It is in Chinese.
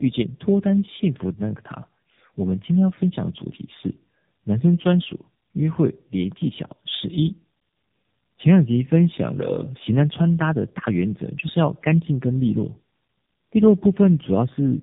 遇见脱单幸福的那个他。我们今天要分享的主题是男生专属约会连技巧十一。前两集分享了型男穿搭的大原则，就是要干净跟利落。利落部分主要是。